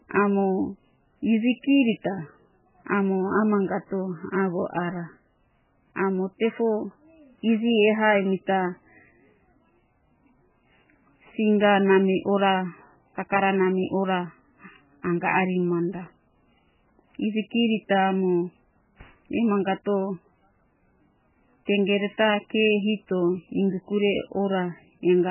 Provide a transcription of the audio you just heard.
amo iji kiri ta amo amangato awo ara amo tefo iji eha emita singa nami ora kakara nami ora anga ari manda iji kirita mo emangato tengereta ke hito ingukure ora enga